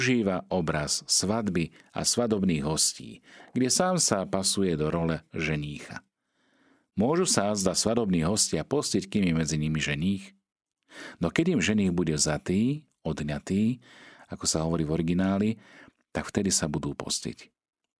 Používa obraz svadby a svadobných hostí, kde sám sa pasuje do role ženícha. Môžu sa zda svadobní hostia postiť, kým je medzi nimi ženích? No keď im ženích bude zatý, odňatý, ako sa hovorí v origináli, tak vtedy sa budú postiť.